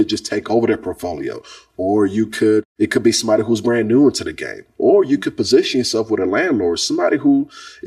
just take over their portfolio, or you could, it could be somebody who's brand new into the game, or you mm-hmm. could position yourself with a landlord, somebody who